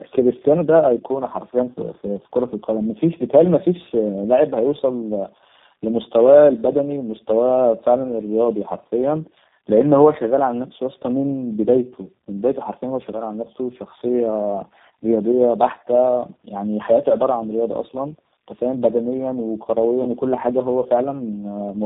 كريستيانو ده ايقونه حرفيا في, في, في كره القدم مفيش بيتهيألي مفيش آه، لاعب هيوصل لمستواه البدني ومستواه فعلا الرياضي حرفيا لان هو شغال على نفسه يا اسطى من بدايته من بدايته حرفيا هو شغال على نفسه شخصيه رياضيه بحته يعني حياته عباره عن رياضه اصلا انت فاهم بدنيا وكرويا وكل حاجه هو فعلا